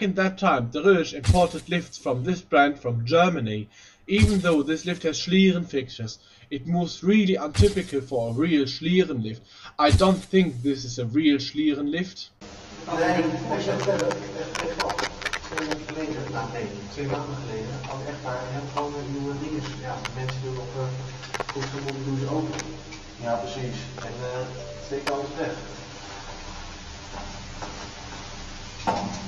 in that time De Reus imported lifts from this brand from Germany. Even though this lift has Schlieren fixtures, it moves really untypical for a real Schlieren lift. I don't think this is a real Schlieren lift. Ja, precies. En, uh, State College Net.